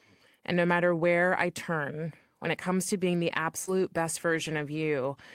And no matter where I turn, when it comes to being the absolute best version of you,